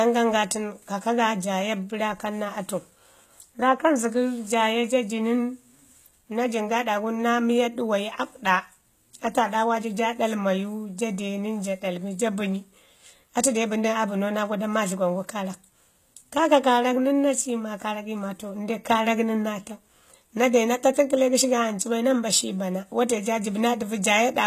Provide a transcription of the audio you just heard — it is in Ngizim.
gangam ga tənu, kaka ga jaye naakan naa atu, naakan zəgər jaya ja ji nən, na jin ga ɗagu nən, naa miya ɗuwayi akɗa atu aa ɗaawa ja ɗalmayu, ja de nən ja ɗalmi, ja bənyi. Atu de bənu du nən aa banau naa gwadanu ma dlagwan gu kaarak. Kaaka, kaarak nan na ci ma kaa rak, iyu maa kaanak nən naa tau na de na ta tən kəle gəshi ga ancu bai na mbashi bana, wate ja jəbu naa dəvu ja ye ɗa